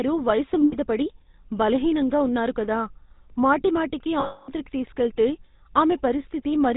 వయసు మీద పడి, బలహీనంగా ఉన్నారు కదా, మాటిమాటికి ఆసుపత్రికి తీసుకెళ్తే ఆమె పరిస్థితి